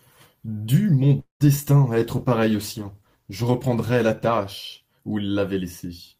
Dût mon destin être pareil au sien, je reprendrais la tâche où il l'avait laissée.